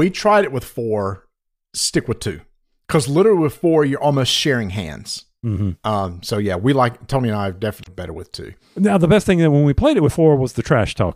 we tried it with four. Stick with two, because literally with four you're almost sharing hands. Mm-hmm. Um, so yeah, we like Tony and I definitely it better with two. Now the best thing that when we played it with four was the trash talking.